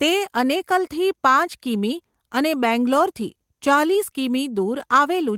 તે અનેકલથી પાંચ કિમી અને બેંગ્લોરથી ચાલીસ કિમી દૂર આવેલું